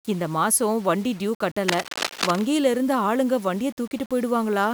இந்த மாசம் வண்டி டியூ கட்டல, வங்கியில இருந்து ஆளுங்க வண்டிய தூக்கிட்டு போயிடுவாங்களா.